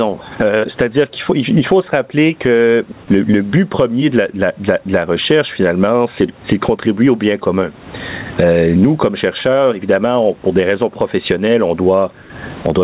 Euh, c'est-à-dire qu'il faut, il faut se rappeler que le, but premier de la, recherche, finalement, c'est de contribuer au bien commun. Euh, nous, comme chercheurs, évidemment, pour des raisons professionnelles, on doit, on doit